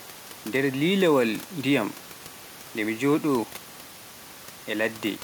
nder lilawaal ndiyam, nde mo jooɗo e ladde.